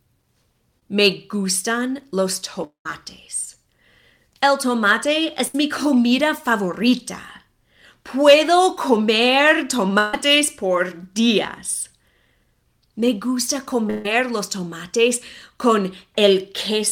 Me gustan los tomates. El tomate es mi comida favorita. Puedo comer tomates por días. Me gusta comer los tomates con el queso